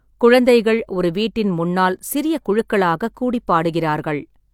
குழந்தைகள் ஒரு வீட்டின் முன்னால் சிறிய குழுக்களாகக் கூடி பாடுகிறார்கள்.